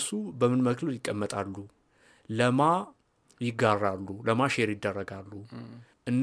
በምን መክሉ ይቀመጣሉ? ለማ ይጋራሉ? ለማ ሼር ይደረጋሉ?